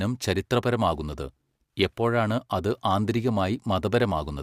ചരിത്രപരമാകുന്നത്, എപ്പോഴാണ് അത് ആന്തരികമായി മതപരമാകുന്നത്?